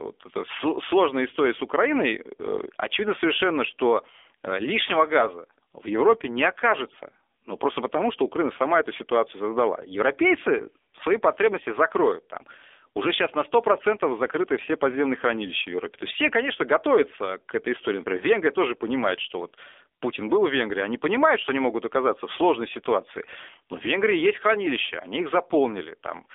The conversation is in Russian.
вот эта сложная история с Украиной, э, очевидно совершенно, что э, лишнего газа в Европе не окажется. Ну, просто потому, что Украина сама эту ситуацию создала. Европейцы свои потребности закроют там. Уже сейчас на 100% закрыты все подземные хранилища в Европе. То есть все, конечно, готовятся к этой истории. Например, Венгрия тоже понимает, что вот Путин был в Венгрии, они понимают, что они могут оказаться в сложной ситуации. Но в Венгрии есть хранилища, они их заполнили. Там,